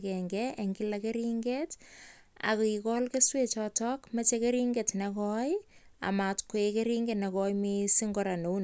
agenge eng Kila keringet AK ikol keswek chotok, machei keringet amatkoek keringet nekoi mising neu